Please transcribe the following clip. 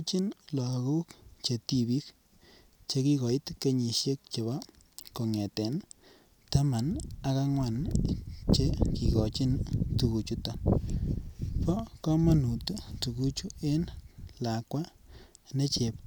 lagok che tipiik, che kikoit kenyisiek chebo kongeten taman ak angwan che kikochin tukuchuton, bo kamanut tukuchu en lakwa ne chepto